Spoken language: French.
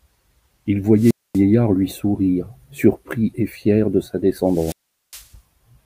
Il voyait vieillard lui sourire, surpris et fier de sa descendance.